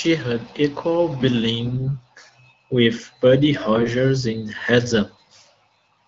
had equal billing with Buddy Rogers in Heads Up!